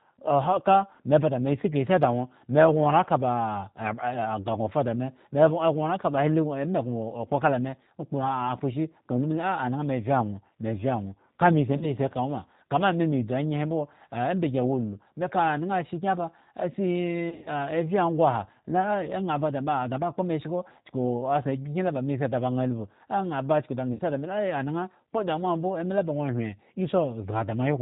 oha ka me ba da me si ekahe si da ŋwo me gŋo oran eka aba agah gŋo fa dame, me gŋo oran eka bahali ema gŋo kpo kalame, kpo ŋha kpo shi? Ka ŋha humile anaŋha me vye aŋwo! Me vye anyo! Ka me si si eka ŋwo ma, kama ame me dzu amyehe mbo ah omba gyi wo ulu meka anaŋha ashe kyin aba asi ebhgo angwaha laŋha bada, da ŋha ba kpo meshko chuku asaŋ kyin la ba. me si dŋa baŋ albhu, aŋha ba chuku da ŋha si ada me, mela anaŋha kpo damuwa mbo emala ba ŋwo ohyen yi si zga da moawyen